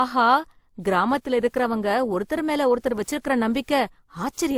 ஆஹா! கிராமத்தில இருக்கிறவங்க ஒருத்தர் மேல ஒருத்தர் வச்சிருக்கற நம்பிக்க ஆச்சரியமா